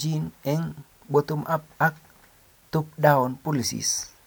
eng bottom-up ak top-down policies